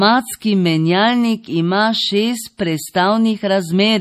Avtomatski menjalnik ima šest prestavnih razmerij.